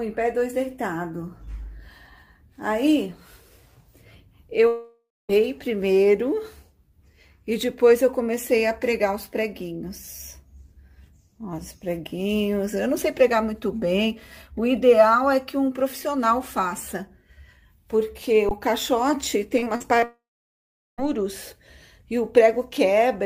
em pé e dois deitado. Aí, eu amarrei primeiro e depois eu comecei a pregar os preguinhos. Ó, os preguinhos, eu não sei pregar muito bem. O ideal é que um profissional faça, porque o caixote tem umas partes duros e o prego quebra,